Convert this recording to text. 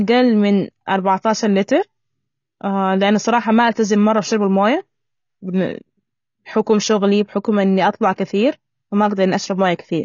أجل من اربعة عشر لتر، لأنه صراحة ما ألتزم مرة في شرب الموية. بحكم شغلي بحكم إني أطلع كثير فما أقدر أشرب موية كثير.